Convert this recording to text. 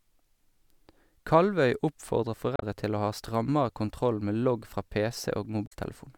Kalvøy oppfordrer foreldre til å ha strammere kontroll med logg fra pc og mobiltelefon.